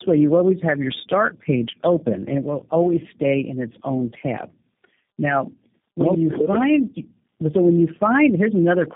way, you always have your start page open and it will always stay in its own tab. Now, when oh, you good. find, so when you find, here's another